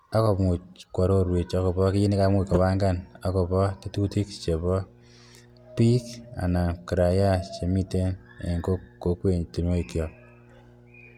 akomuch koarorwech akobo kiit negaimuch kopangan kobo tetutik chebo biik anan raia chemiten en kokwatinuekyok,